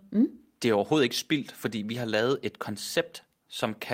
Mm? Det er overhovedet ikke spildt, fordi vi har lavet et koncept, som kan